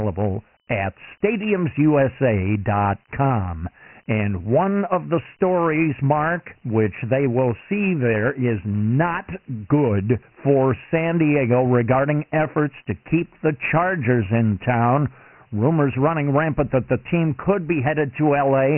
available at stadiumsusa.com. And one of the stories, Mark, which they will see there, is not good for San Diego regarding efforts to keep the Chargers in town. Rumors running rampant that the team could be headed to LA